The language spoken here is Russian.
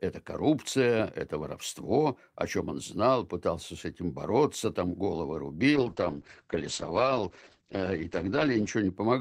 это коррупция, это воровство, о чем он знал, пытался с этим бороться, там головы рубил, там колесовал э, и так далее, ничего не помогало.